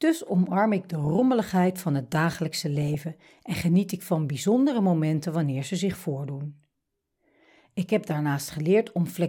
Dus omarm ik de rommeligheid van het dagelijkse leven en geniet ik van bijzondere momenten wanneer ze zich voordoen. Ik heb daarnaast geleerd om